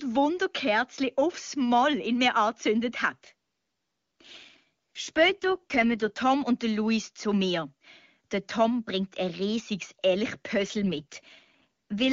Wunderkerzen aufs Mal in mir anzündet hat. Später kommen der Tom und der Luis zu mir. Der Tom bringt ein riesiges Elchpössel mit, weil